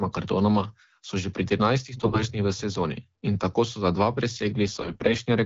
kartonoma so že pri trinajstih tovrstnih v sezoni in tako so za dva presegli svoj prejšnji